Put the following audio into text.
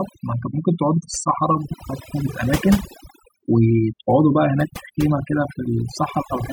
ما انت ممكن تقعد في الصحراء ممكن تروح حتت اماكن وتقعدوا بقى هناك في خيمة كده في الصحراء والحتة